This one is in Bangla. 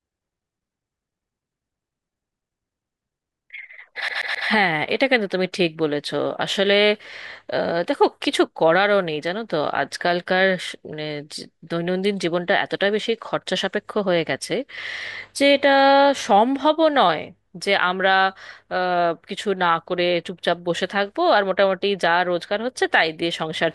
হ্যাঁ এটা কিন্তু তুমি ঠিক বলেছো আসলে আহ, দেখো কিছু করারও নেই জানো তো আজকালকার স- মানে জ- দৈনন্দিন জীবনটা এতটা বেশি খরচা সাপেক্ষ হয়ে গেছে যে এটা সম্ভবও নয় যে আমরা আহ, কিছু না করে চুপচাপ বসে থাকবো আর মোটামুটি যা রোজগার হচ্ছে তাই দিয়ে সংসার